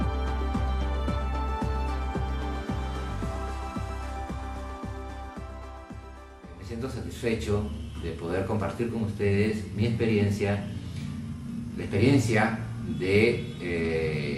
satisfecho de poder compartir con ustedes mi experiencia, la experiencia de, eh,